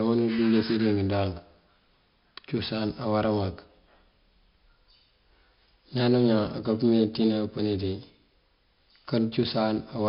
jamano dí njá círink ndank, cosan awará mak. Ñaan o ñaan kapëmee ţí nampëni ţí, unkáwun cosan awará